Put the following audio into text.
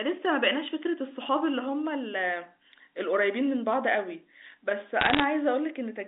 لسه ما بقيناش فكرة الصحاب اللي هم ال- القريبين من بعض قوي بس انا عايزة اقولك ان